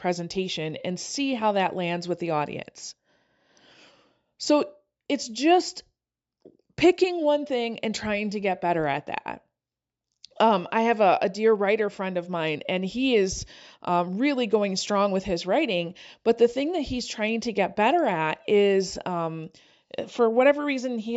presentation and see how that lands with the audience. So it's just picking one thing and trying to get better at that. Um, I have a, a, dear writer friend of mine, and he is um, really going strong with his writing. But the thing that he's trying to get better at is, um, for whatever reason, he